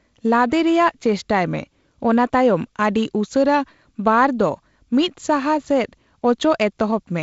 ᱞᱟᱫᱮᱨᱮᱭᱟᱜ ᱪᱮᱥᱴᱟᱭᱢᱮ ᱚᱱᱟᱛᱟᱭᱚᱢ ᱟᱹᱰᱤ ᱩᱥᱟᱹᱨᱟ ᱵᱟᱨ ᱫᱚ ᱢᱤᱫᱥᱟᱦᱟ ᱥᱮᱫ ᱚᱪᱚᱜ ᱮᱛᱚᱦᱵᱽ ᱢᱮ,